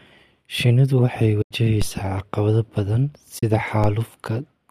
shinnidu waxay wajaheysaa caqabado badan sida xaalufka